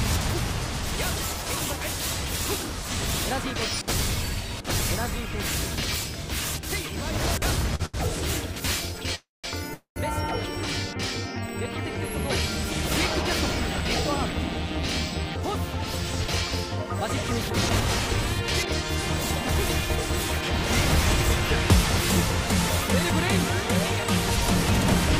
ジーフェイスエナジーフェイス